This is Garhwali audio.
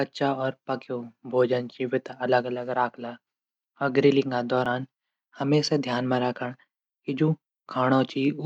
कचा और पक्यूऔ भोजन च वेथे। अलग अलग रखला। गिरलिंग दौरान हमेशा ध्यान मा रखण कि जू खाणू च ऊ